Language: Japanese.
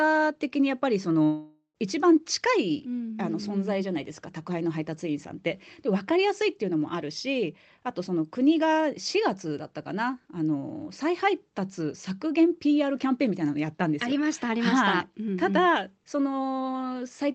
方的にやっぱりその一番近い、あの存在じゃないですか、宅配の配達員さんって。で分かりやすいっていうのもあるしあとその国が4月だったかなあの再配達削減 PR キャンペーンみたいなのやったんですよ。ありましたありました。はただその斉